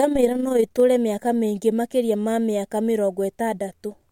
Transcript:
Ngamĩra no ĩtũre mĩaka mĩingĩ makĩrĩa ma mĩaka mĩrongo ĩtandatu.